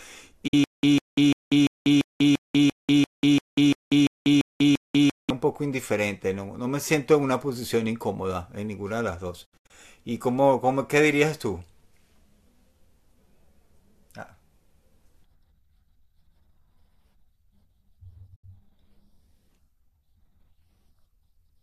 un poco indiferente, no, no me siento en una posición incómoda en ninguna de las dos. ¿Y cómo, cómo, qué dirías tú?